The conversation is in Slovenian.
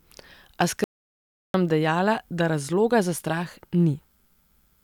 A nam dejala, da razloga za strah ni.